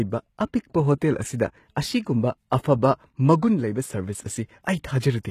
ꯂꯩꯕ ꯑꯄꯤꯛꯄ ꯍꯣꯇꯦꯜ ꯑꯁꯤꯗ ꯑꯁꯤꯒꯨꯝꯕ ꯑꯐꯕ ꯃꯒꯨꯟ ꯂꯩꯕ ꯁꯔꯕꯤꯁ ꯑꯁꯤ ꯑꯩ ꯊꯥꯖꯔꯨꯗꯦ